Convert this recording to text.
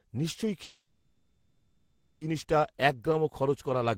নিশ্চয়ই জিনিসটা এক গ্রামও খরচ করা